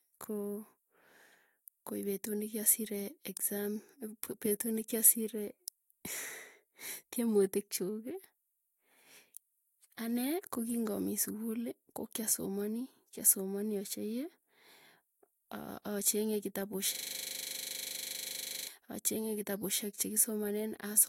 koo koipetut nekiasire exam. Petut ne kiasire tiemutikchuuki. Anee ko kingamii sukuli ko kiasomani, kiasomani ochei acheng'e kitapusheki chekisomanen